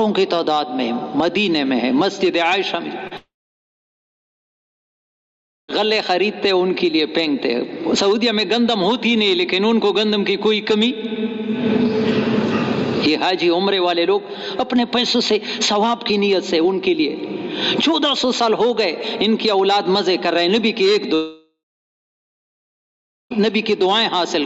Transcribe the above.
की तादाद में मदीने में है मस्जिद आयशा में गले खरीदते उनके लिए फेंकते सऊदिया में गंदम होती नहीं लेकिन उनको गंदम की कोई कमी ये हाजी उम्र वाले लोग अपने पैसों से सवाब की नीयत से उनके लिए चौदह सौ साल हो गए इनकी औलाद मज़े कर रहे हैं नबी की एक नबी की दुआएं हासिल